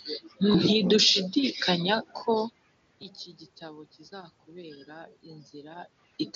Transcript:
Ntidushidikanya ko iki gitabo kizakubera inzira